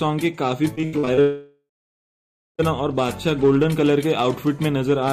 song के काफी pics viral Mandhana और बादशाह गोल्डन कलर के आउटफिट में नजर आ